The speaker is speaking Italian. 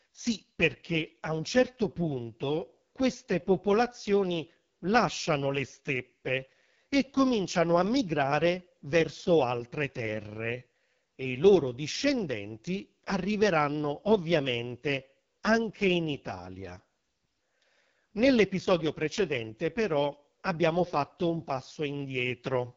Sì, perché a un certo punto queste popolazioni lasciano le steppe e cominciano a migrare verso altre terre e i loro discendenti arriveranno ovviamente anche in Italia. Nell'episodio precedente però abbiamo fatto un passo indietro.